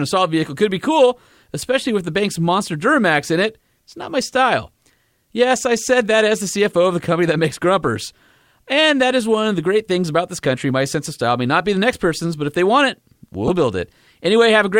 assault vehicle could be cool, especially with the bank's monster Duramax in it, it's not my style. Yes, I said that as the CFO of the company that makes Grumpers. And that is one of the great things about this country. My sense of style may not be the next person's, but if they want it, we'll build it. Anyway, have a great